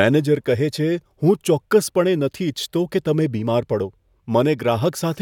Manager કહે છે, હું ચોક્કસપણે નથી ઈચ્છતો કે તમે બીમાર પડો. મને ગ્રાહક સાથે